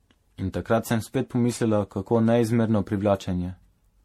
In takrat sem spet pomislila, kako neizmerno privlačen je.